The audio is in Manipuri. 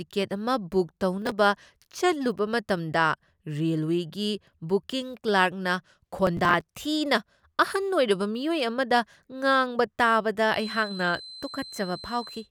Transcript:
ꯇꯤꯀꯦꯠ ꯑꯃ ꯕꯨꯛ ꯇꯧꯅꯕ ꯆꯠꯂꯨꯕ ꯃꯇꯝꯗ ꯔꯦꯜꯋꯦꯒꯤ ꯕꯨꯀꯤꯡ ꯀ꯭ꯂꯥꯔ꯭ꯛꯅ ꯈꯣꯟꯗꯥ ꯊꯤꯅ ꯑꯍꯟ ꯑꯣꯏꯔꯕ ꯃꯤꯑꯣꯏ ꯑꯃꯗ ꯉꯥꯡꯕ ꯇꯥꯕꯗ ꯑꯩꯍꯥꯛꯅ ꯇꯨꯀꯠꯆꯕ ꯐꯥꯎꯈꯤ ꯫